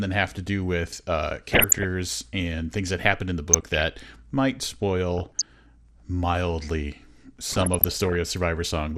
that have to do with uh, characters and things that happened in the book that might spoil mildly some of the story of Survivor Song,